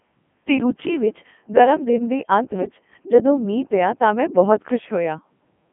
ਤਿਰੂਚੀ ਵਿੱਚ ਗਰਮ ਦਿਨ ਦੇ ਅੰਤ ਵਿੱਚ ਜਦੋਂ ਮੀਂਹ ਪਿਆ ਤਾਂ ਮੈ ਬਹੁਤ ਖ਼ੁਸ਼ ਹੋਇਆ।